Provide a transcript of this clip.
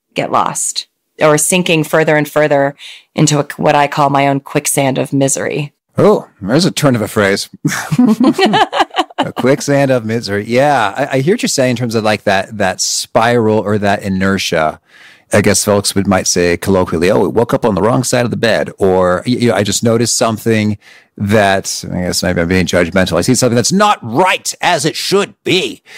get lost or sinking further and further into a, what I call my own quicksand of misery. Oh, there's a turn of a phrase. a quicksand of misery. Yeah, I, I, hear what you're saying in terms of like that that spiral or that inertia. I guess folks would might say colloquially, "Oh, we woke up on the wrong side of the bed," or you know, "I just noticed something that I guess maybe I'm being judgmental. I see something that's not right as it should be,